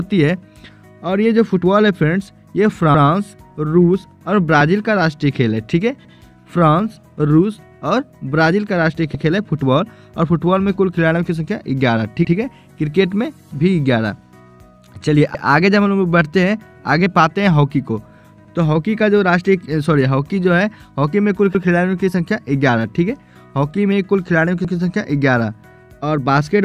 होती है और ये जो फुटबॉल है फ्रेंड्स ये फ्रांस रूस और ब्राज़ील का राष्ट्रीय खेल है ठीक है फ्रांस रूस और ब्राज़ील का राष्ट्रीय खेल है फुटबॉल और फुटबॉल में कुल खिलाड़ियों की संख्या ग्यारह ठीक है क्रिकेट में भी ग्यारह चलिए आगे जब हम लोग बढ़ते हैं आगे पाते हैं हॉकी को तो हॉकी का जो राष्ट्रीय सॉरी हॉकी जो है हॉकी में कुल खिलाड़ियों की संख्या ग्यारह ठीक है हॉकी में कुल खिलाड़ियों की संख्या ग्यारह और बास्केटबॉल